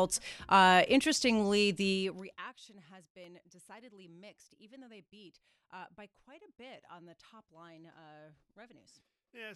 Uh, interestingly, the reaction has been decidedly mixed, even though they beat uh, by quite a bit on the top line uh, revenues. Yeah,